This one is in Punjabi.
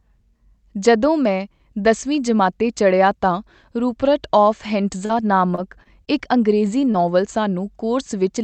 ਜਦੋਂ ਮੈਂ ਦਸਵੀਂ ਜਮਾਤੇ ਚੱੜ੍ਹਿਆ ਤਾਂ ਰੂਪਰਟ ਆਫ਼ ਹੈਂਟਜ਼ਾਂ ਨਾਮਕ ਇਕ ਅੰਗਰੇਜ਼ੀ ਨਾਵਲ ਸਾਨੂੰ ਕੋਰਸ ਵਿੱਚ